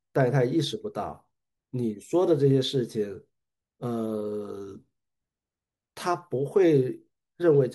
但是他也意识不到你说的这些事情，呃，他不会认为